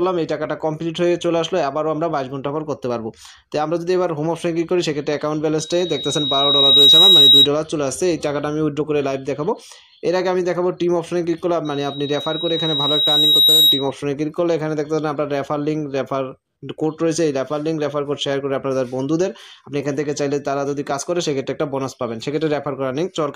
করলাম এই টাকাটা কমপ্লিট হয়ে চলে আসলো আবারও আমরা বাইশ ঘন্টা পর করতে পারবো তো আমরা যদি এবার হোম অপশন ক্লিক করি সেক্ষেত্রে অ্যাকাউন্ট ব্যালেন্সটাই দেখতেছেন বারো ডলার রয়েছে আমার মানে দুই ডলার চলে আসছে এই টাকাটা আমি উইড্রো করে লাইভ দেখাবো এর আগে আমি দেখাবো টিম অপশনে ক্লিক করলাম মানে আপনি রেফার করে এখানে ভালো একটা আর্নিং করতে পারেন টিম অপশনে ক্লিক করলে এখানে দেখতে পারেন আপনার রেফার লিঙ্ক রেফার কোড রয়েছে এই refer link refer code share করে আপনাদের বন্ধুদের আপনি এখান থেকে চাইলে তারা যদি কাজ করে সেক্ষেত্রে একটা বোনাস পাবেন সেক্ষেত্রে রেফার করা লিঙ্ক চরকার